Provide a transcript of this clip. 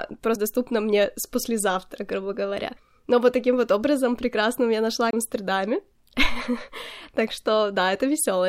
просто доступна мне с послезавтра, грубо говоря. Но вот таким вот образом прекрасным я нашла Амстердаме. Так что, да, это веселая